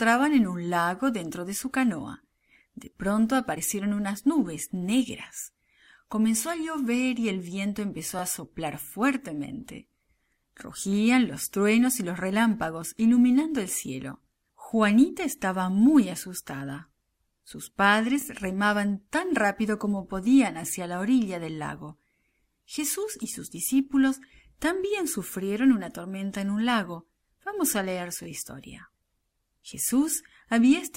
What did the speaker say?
encontraban en un lago dentro de su canoa. De pronto aparecieron unas nubes negras. Comenzó a llover y el viento empezó a soplar fuertemente. Rugían los truenos y los relámpagos, iluminando el cielo. Juanita estaba muy asustada. Sus padres remaban tan rápido como podían hacia la orilla del lago. Jesús y sus discípulos también sufrieron una tormenta en un lago, Vamos a leer su historia. Jesús había estado